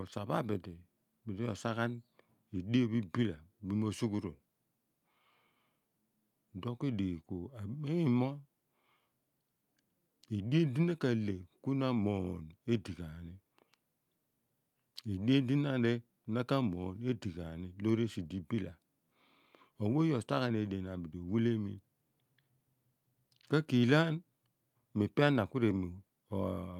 sa pho abidi bidi rosar ghan kue dean phoibilah mo suughu ruon idoun kuidighi kua mem mo edean di na kale kuna amonnyedini ediean di na aleh na ka morony edighani loor esi di ibilah a̱ weye osa ghan edean abidi owi lea mi. kakiilaan mo ipe an kure wuneanor a